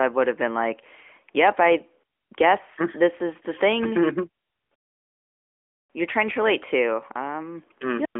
I would have been like, yep, I guess this is the thing mm-hmm. you're trying to relate to. Um, mm-hmm.